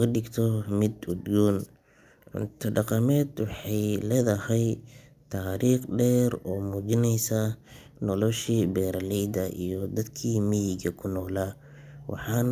dhigto mid udgoon. Cuntadan dhaqameed waxay leedahay taariikh dheer oo muujinaysa noloshii beeraleyda iyo dadkii miyiga ku noolaa, waxaana